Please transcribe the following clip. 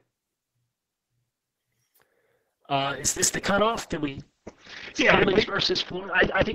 Uh, is this the cutoff? Do we yeah, ceilings think, versus floor. I, I, think